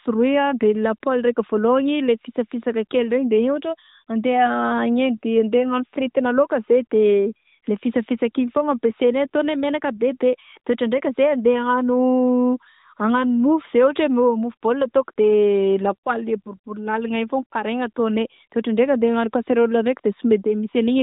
roy a de lapoaly raiky vaoloagny le fisafisaka kely regny de io ôhatra hoe andeha agnendy andeha agnano fritinà laoka zay de le fisapisaka igny foagna ampiasainay atao menaka bebe de ôhatra ndraiky zay andeha agnano agnano mofo ohatra zao mofobôla ataoko de lapoaly le boribory laligna igny foagna pareigna ataonay de ôhatra ndraiky agnano kaseraoly ndraiky sy de tegna misy agniny